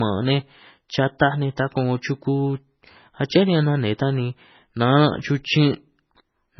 nej chataj nej, ta ko'ngo chuku aché riñan nanè ta ni naran' chuj chin'